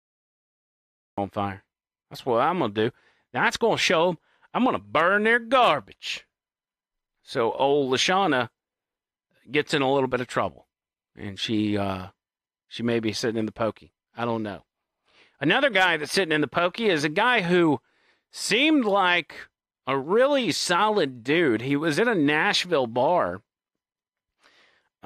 on fire. That's what I'm gonna do. That's gonna show them I'm gonna burn their garbage. So old Lashana gets in a little bit of trouble, and she uh, she may be sitting in the pokey. I don't know. Another guy that's sitting in the pokey is a guy who seemed like a really solid dude. He was in a Nashville bar.